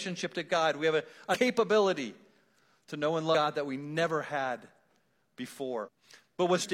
to God. We have a, a capability to know and God that we never had before. But what's interesting,